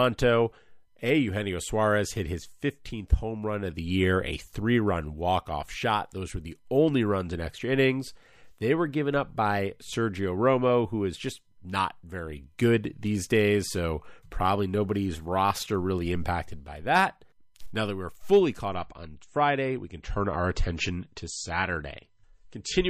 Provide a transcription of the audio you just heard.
Toronto. A. Eugenio Suarez hit his 15th home run of the year, a three run walk off shot. Those were the only runs in extra innings. They were given up by Sergio Romo, who is just not very good these days, so probably nobody's roster really impacted by that. Now that we're fully caught up on Friday, we can turn our attention to Saturday continuing